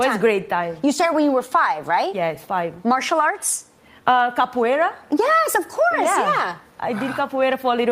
time. was great time. You started when you were five, right? Yeah, it's five. Martial arts? Uh, capoeira. Yes, of course, yeah. yeah. I did capoeira for a little